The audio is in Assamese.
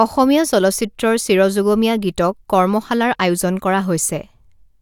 অসমীয়া চলচ্চিত্ৰৰ চিৰযুগমীয়া গীতক কৰ্মশালাৰ আয়োজন কৰা হৈছে